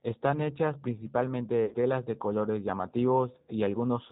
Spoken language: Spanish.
Están hechas principalmente de telas de colores llamativos y algunos